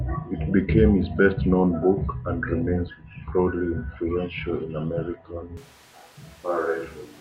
It became his best known book, and remains broadly influential in American far-right movements.